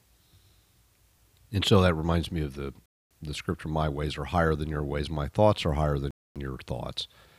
And so that reminds me of the the scripture my ways are higher than your ways, my thoughts are higher than your thoughts.